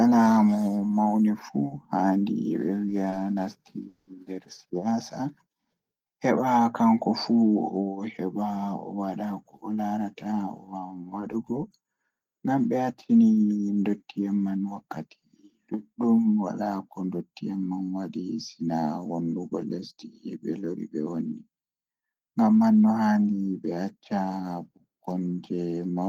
Kala mo mauni fuu handi ɓe wiya nasti nder siyaasa Eyi, ko fii taƴi ɓe foti yimɓe ɗe ngoni e nder ndiyam politique. Ɓuri ko waɗde, ɓe waawi sosde e ngoodi e heɓugol farɗe e